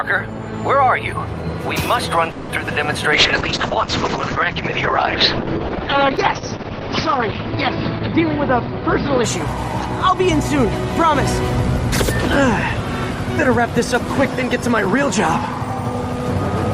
Parker, where are you? We must run through the demonstration at least once before the grant committee arrives. Uh, yes. Sorry, yes. I'm dealing with a personal issue. I'll be in soon, promise. Uh, better wrap this up quick than get to my real job.